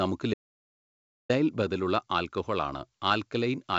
നമുക്ക് എഥൈൽ ബദലുള്ള ആൽക്കഹോൾ ആണ്, ആല്ക്കലൈൻ